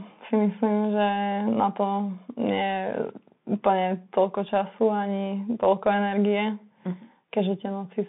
si myslím, že na to nie je úplne toľko času ani toľko energie, mhm. keďže tie noci